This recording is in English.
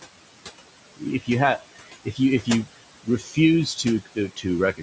if you have if you if you refuse to uh, to